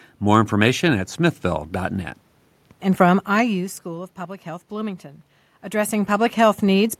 More information at smithville.net. And from IU School of Public Health Bloomington, addressing public health needs